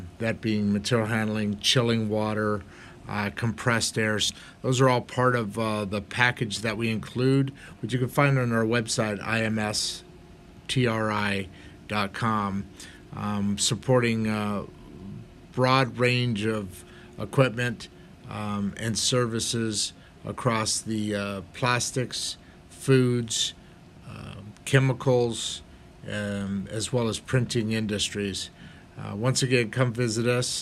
that being material handling, chilling water, uh, compressed air Those are all part of uh, the package that we include, which you can find on our website, imstri.com, um, supporting a uh, broad range of equipment um, and services across the uh, plastics, foods, um, chemicals, um, as well as printing industries. Uh, once again, come visit us